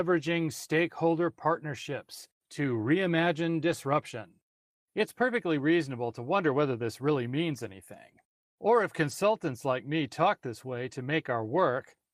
leveraging stakeholder partnerships to reimagine disruption, it's perfectly reasonable to wonder whether this really means anything, or if consultants like me talk this way to make our work